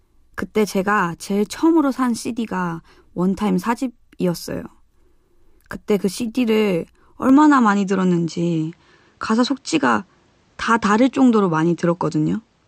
그때 제가 제일 처음으로 산 CD가 원타임 사집이었어요. 그때 그 CD를 얼마나 많이 들었는지 가사 속지가 다 다를 정도로 많이 들었거든요.